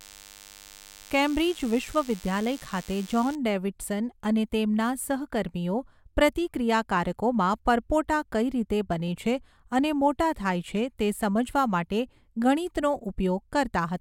Cambridge વિશ્વવિદ્યાલય ખાતે John Davidson અને તેમના સહકર્મીઓ પ્રતિક્રિયાકારકોમાં પરપોટા કઈ રીતે બને છે અને મોટા થાય છે તે સમજવા માટે ગણિતનો ઉપયોગ કરતા